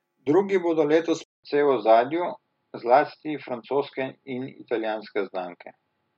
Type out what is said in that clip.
Drugi bodo letos precej v ozadju, zlasti francoske in italijanske znamke.